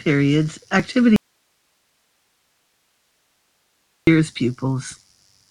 periods activities years pupils.